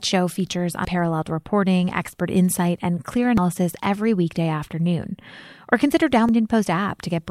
show features unparalleled reporting, expert insight, and clear analysis every weekday afternoon. Or consider downloading Washington Post app to get